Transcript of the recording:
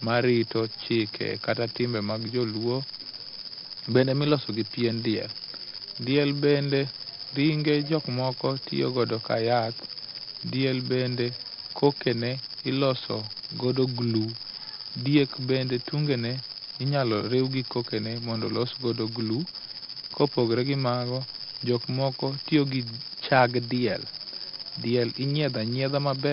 marito chike kata timbe mag joluo bende ma iloso gi pien diel. Diel bende ringe jok moko tiyo godo ka yath, diel bende kokene iloso godo glu. Diek bende tungene inyalo riw gi kokene mondo olos godo glu, kopogore gi mago, jok moko tiyo gi chag diel diel inyiedho anyiedha maber